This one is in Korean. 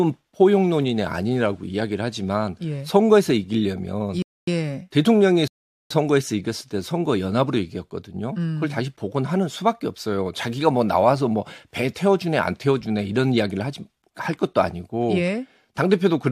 포용론이네 아니라고 이야기를 하지만 예. 선거에서 이기려면 예. 대통령이 선거에서 이겼을 때 선거 연합으로 이겼거든요. 음. 그걸 다시 복원하는 수밖에 없어요. 자기가 뭐 나와서 뭐 배 태워주네 안 태워주네 이런 이야기를 하지 할 것도 아니고 예. 당 대표도